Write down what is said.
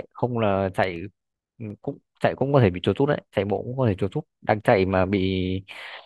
không là chạy ừ, cũng chạy cũng có thể bị chuột rút đấy chạy bộ cũng có thể chuột rút đang chạy mà bị